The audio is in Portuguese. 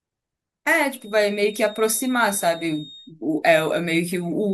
É, tipo, vai meio que aproximar, sabe? O- é, é meio que o